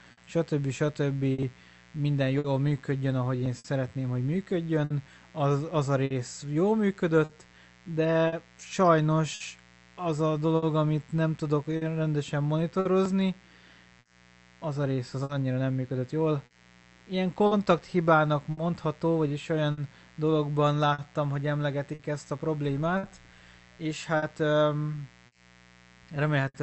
stb. stb. minden jól működjön, ahogy én szeretném, hogy működjön. Az, az a rész jól működött, de sajnos az a dolog, amit nem tudok rendesen monitorozni, az a rész az annyira nem működött jól. Ilyen kontakthibának mondható, vagyis olyan dologban láttam, hogy emlegetik ezt a problémát, és hát öm, remélhetőleg